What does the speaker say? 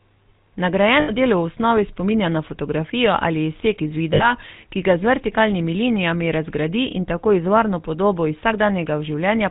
Nagrajeno delo v osnovi spominja na fotografijo ali izsek iz videa, ki ga z vertikalnimi linijami razgradi in tako izvorno podobo iz vsakdanjega življenja